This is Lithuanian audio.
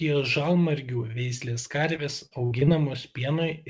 žalmargių veislės karvės auginamos pienui